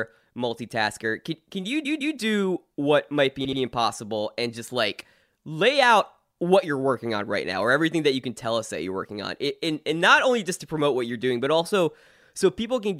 multitasker. Can can you do what might be impossible and just like lay out what you're working on right now or everything that you can tell us that you're working on? It, and and not only just to promote what you're doing, but also so people can